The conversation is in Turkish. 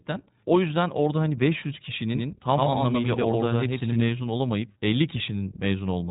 O yüzden orada hani 500 kişinin tam anlamıyla orada hepsinin mezun olamayıp 50 kişinin mezun